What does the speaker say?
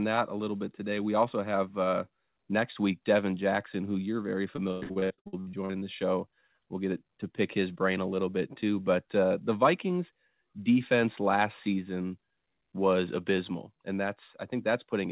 that a little bit today. We also have uh, next week Devin Jackson, who you're very familiar with, will be joining the show. We'll get to pick his brain a little bit too. But uh, the Vikings' defense last season was abysmal, and that's I think that's putting